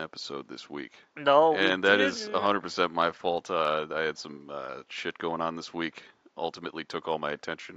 episode this week. No, and we that is 100% my fault. Uh, I had some uh, shit going on this week, ultimately took all my attention.